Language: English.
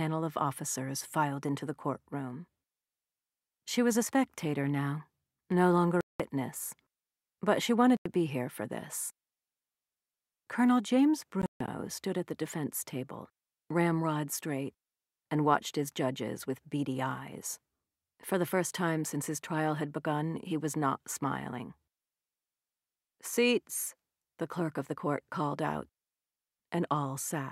panel of officers filed into the courtroom. She was a spectator now, no longer witness, but she wanted to be here for this. Colonel James Bruno stood at the defense table, ramrod straight, and watched his judges with beady eyes. For the first time since his trial had begun, he was not smiling. Seats, the clerk of the court called out, and all sat.